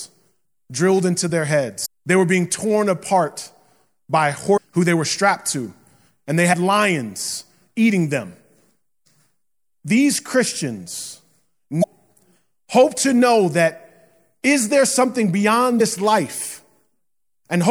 drilled into their heads. They were being torn apart by horses who they were strapped to, and they had lions eating them. These Christians Hope to know that is there something beyond this life? And